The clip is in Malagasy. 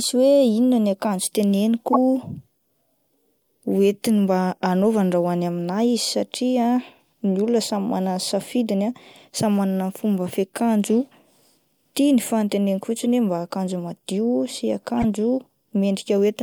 Tsisy hoe inona ny akanjo teneniko hoentiny mba hanaovany raha hoany amin'nà izy satria ny olona samy manana ny safidiny ah samy manana ny fomba fiakanjo tiany fa ny teneniko fotsiny hoe mba akanjo madio sy akanjo mendrika hoentina